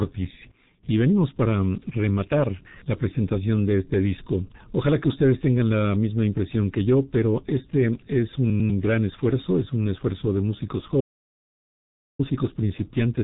Fortis. Y venimos para rematar la presentación de este disco. Ojalá que ustedes tengan la misma impresión que yo, pero este es un gran esfuerzo, es un esfuerzo de músicos músicos principiantes